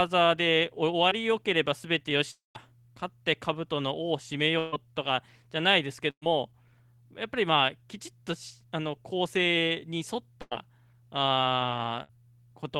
ざで終わりよければ全てよしか勝って兜の尾を締めようとかじゃないですけどもやっぱりまあきちっとあの構成に沿ったあ言